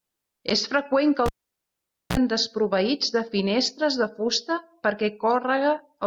És freqüent que estiguen desproveïts de finestres de fusta perquè córrega